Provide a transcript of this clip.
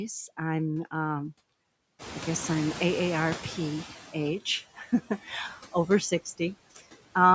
I'm, um, I guess I'm AARP age, over 60.